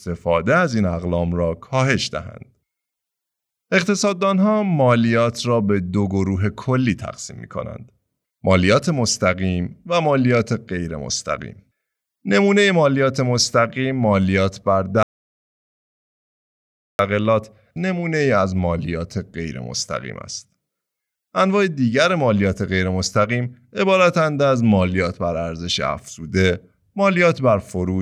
استفاده از این اقلام را کاهش دهند. ها مالیات را به دو گروه کلی تقسیم می کنند. مالیات مستقیم و مالیات غیر مستقیم. نمونه مالیات مستقیم مالیات بر درآمد مستقلات نمونه از مالیات غیر مستقیم است. انواع دیگر مالیات غیر مستقیم عبارتند از مالیات بر ارزش افزوده، مالیات بر فروش